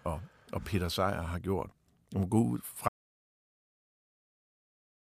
og, og Peter Sejer har gjort. Man må gå ud fra,